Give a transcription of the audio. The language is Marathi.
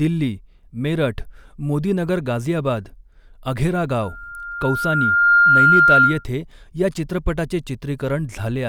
दिल्ली, मेरठ, मोदीनगर गाझियाबाद, अघेरा गाव, कौसानी, नैनीताल येथे या चित्रपटाचे चित्रीकरण झाले